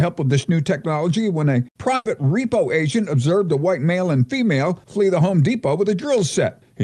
help of this new technology when a private repo agent observed a white male and female flee the Home Depot with a drill set. He